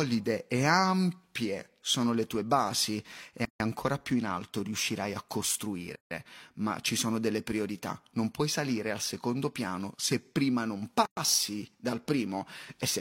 solide e ampie sono le tue basi e ancora più in alto riuscirai a costruire, ma ci sono delle priorità. Non puoi salire al secondo piano se prima non passi dal primo e se